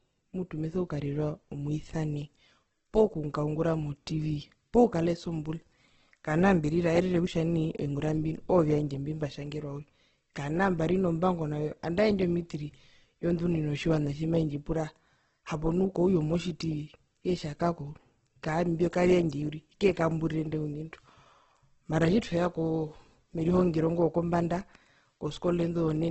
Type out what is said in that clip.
mutu meso kukarira omwisane nangae okukalesa ombuze poo kukaungura mo tv kana mberiraere kutja nai oviungura mbi oovyandje ombimbatjangerwa uriri kana mbari nombango navyo nandae indjo mitiri yondunino yotjiwana tjimaindjipura hapo nu koujo motjitivi eetja kako uriri imbio kavyandje uriri kekamburire inde hungi ndo, mara tjitweya koo merihongero ingo wokombanda koskole indo zonene